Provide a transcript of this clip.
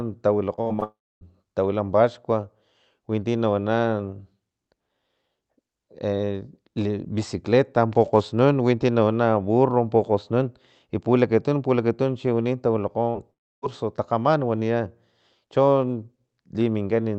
tawilakgo no ama tawila paxkua winti nawana e bicicleta pokgosnun winti nawana burro pokgosnun i pulakatun pulakatunu chiwani tawilakgo conkurso takgaman waniya cho liminkan